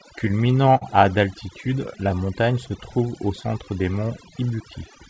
Culminant à d'altitude, la montagne se trouve au centre des monts Ibuki.